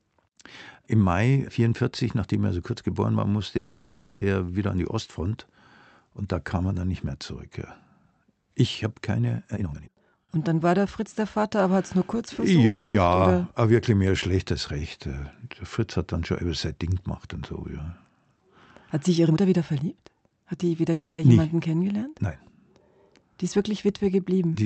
im Mai 1944, nachdem er so kurz geboren war, musste er wieder an die Ostfront und da kam er dann nicht mehr zurück. Ich habe keine Erinnerungen an ihn. Und dann war der Fritz der Vater, aber hat es nur kurz versucht? Ja, oder? aber wirklich mehr schlechtes Recht. Der Fritz hat dann schon über sein Ding gemacht und so, ja. Hat sich Ihre Mutter wieder verliebt? Hat die wieder jemanden Nicht. kennengelernt? Nein. Die ist wirklich Witwe geblieben? Die